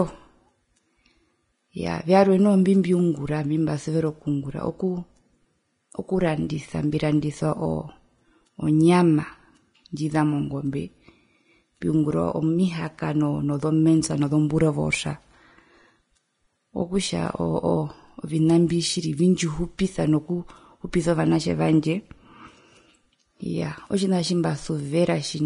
toho, iyaa vyarwe noho mbimbiungura mbimbasuvera okungura okuu okurandisa mbirandisa onyama ndjiza mongombe mbiungura oo omihaka nozo mince nozo boerewors okutja oo ovina mbi tjiri vindjihupisa nokuhupisa ovanatje vandje iyaa otjina tjimbasuvera